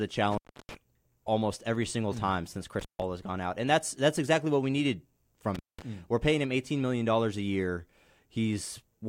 the challenge almost every single mm. time mm. since Chris Paul has gone out, and that's that's exactly what we needed from Mm. We're paying him eighteen million dollars a year. He's one